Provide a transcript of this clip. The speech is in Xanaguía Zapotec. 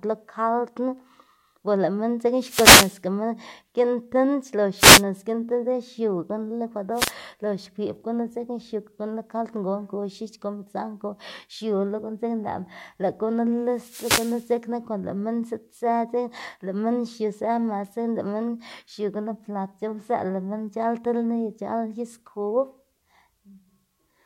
lo kaldnu o lëꞌ minn dzekna xgu nisga giꞌn tind xlox xiu nis giꞌn tind dzekna xiuwla lo lën licuadora lox xkwiꞌb gunu dzekna xiuka gunu lo kald ngon go x̱iꞌch, go mdzang go xiu lo gunu dzekna lëꞌ gunu listla gunu dzekna konda lëꞌ minn ziꞌdzë dzekna lëꞌ minn xiuzë mës dzekna lëꞌ minn xiu gunu plat c̲h̲owzëla minn c̲h̲al ti lni, c̲h̲al is kub.